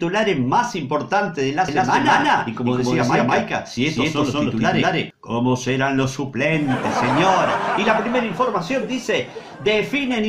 titulares más importantes de la semana. Y como decía Maika, si estos son los titulares ¿Cómo serán los suplentes, señor? Y la primera información dice, definen